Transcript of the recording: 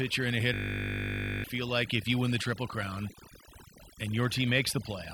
pitcher and a hitter, feel like if you win the Triple Crown and your team makes the playoffs,